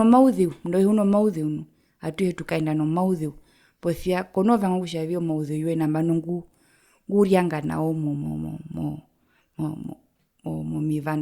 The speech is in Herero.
tunomauzeu omundu auhe uno mauzeu nu atuhe tukaenda nomauzeu posia konovanga kutja nambano onguu ongurianga nao mo mo mo mo mo mo momivanda